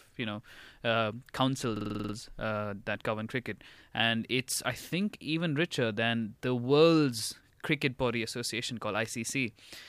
you know uh, councils uh, that govern cricket, and it's I think even richer than the world's cricket body association called ICC.